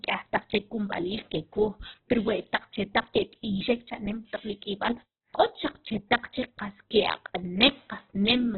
nik'yaj chek kunub'aliil pirwe' taq chetaq kik'iyxek cha'neem pi taq k'iyb'al k'ot qas chetaq qas ke'ak'anek qas nem